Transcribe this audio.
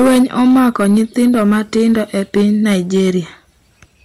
jolweny "omako" nyithindo matindo e piny Naijeria